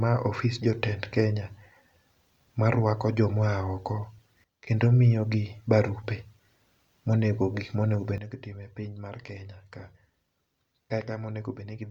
ma ofis jotend Kenya. Marwako joma oa oko, kendo miyogi barupe, gikmonego bed ni gitimo e piny mar Kenya ka. Kae e kama onego bed ni gidhiye